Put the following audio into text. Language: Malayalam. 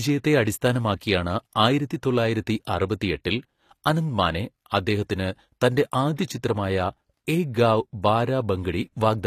വിജയത്തെ അടിസ്ഥാനമാക്കിയാണ് ആയിരത്തി തൊള്ളായിരത്തി അറുപത്തിയെട്ടിൽ അനന്ത് മാനെ അദ്ദേഹത്തിന് തന്റെ ആദ്യ ചിത്രമായ ഏക് ഗാവ് ബാരാ ഭംഗഡി വാഗ്ദാനം